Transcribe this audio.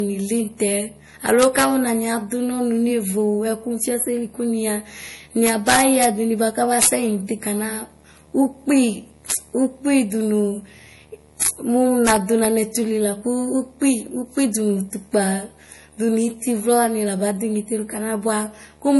nɩlɩ ntɛ alo kawʋ nanɩ adonɛ nʋ nɩye vʋ ɛkʋ nʋ fiaseli kʋ nɩya nɩyaba kʋɩɣa dini kabasɛ nʋ ɩnyiti kana ʋkpɩ dʋnʋ mʋ ninadɩ nanɛtʋ likʋ ʋkpɩ dʋnʋ ʋtʋkpa dʋnʋ itɩvlɔ wanɩ labadʋ ɩnyitɩ dʋkana bʋa kʋmʋ